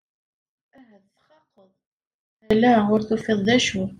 Ala ur tufiḍ d acu,